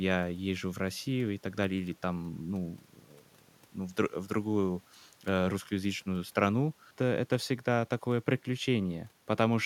я езжу в Россию и так далее, или там, ну, ну, в, дру- в другую э, русскоязычную страну, это, это всегда такое приключение, потому